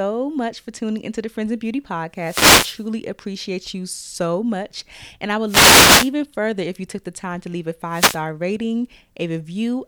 so much for tuning into the Friends and Beauty podcast. I truly appreciate you so much. And I would love it even further if you took the time to leave a five star rating, a review,